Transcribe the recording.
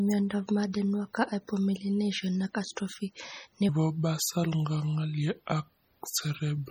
miondop Marden Walker hypomelination ak atrophy nepo basal ganglia ak cerebellum